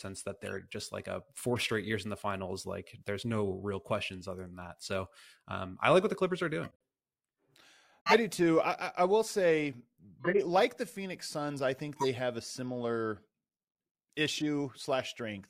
sense that they're just like a four straight years in the finals. Like there's no real questions other than that. So um, I like what the Clippers are doing. do too. I, I will say they like the Phoenix Suns. I think they have a similar issue slash strength.